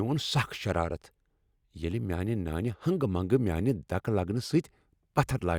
میون سكھ شرارت ییلہِ میانہِ نانہِ ہنگہ منگہ میانہِ دكہٕ لگنہٕ سٕتۍ پتھر